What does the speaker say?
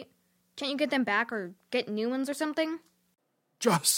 Can't you get them back or get new ones or something? Just